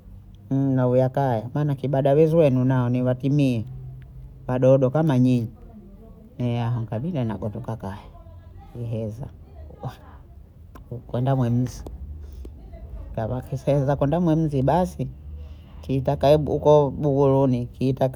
nauya kaya maana kibada wezi wenu na niwaki mie, wadodo kama nyinyi ne haha nkabinda nakotoka kaya mheza uha kwenda mwemsi kava seya za kwenda mwemsi basi kitaka huko buguruni, kiitaka